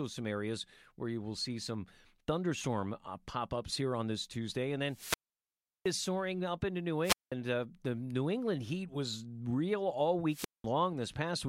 some areas where you will see some thunderstorm uh, pop ups here on this Tuesday. And then soaring up into New England. Uh, the New England heat was real all long this past